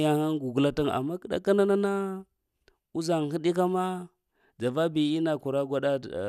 yaŋga gugla tahaŋ. Amma kə ɗakanana, uzhaŋ hiɗika ma dzava bi ina kwara gwaɗa